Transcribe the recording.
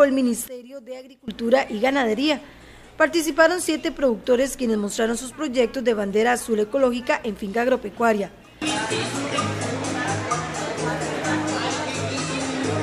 el Ministerio de Agricultura y Ganadería. Participaron siete productores quienes mostraron sus proyectos de bandera azul ecológica en finca agropecuaria.